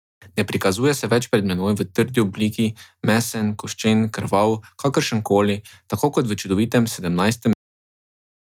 Ne prikazuje se več pred menoj v trdi obliki, mesen, koščen, krvav, kakršen koli, tako kot v čudovitem sedemnajstem